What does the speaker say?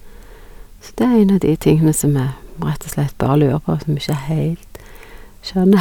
Så det er en av de tingene som vi vi rett og slett bare lurer på, som vi ikke heilt skjønner.